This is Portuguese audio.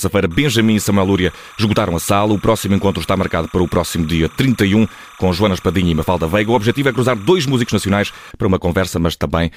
terça-feira, Benjamin e Samuel Lúria esgotaram a sala. O próximo encontro está marcado para o próximo dia 31 com Joana Espadinha e Mafalda Veiga. O objetivo é cruzar dois músicos nacionais para uma conversa, mas também